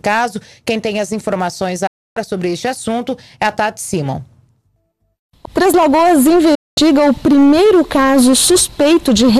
caso. Quem tem as informações sobre este assunto é a Tati Simon. Três Lagoas investiga o primeiro caso suspeito de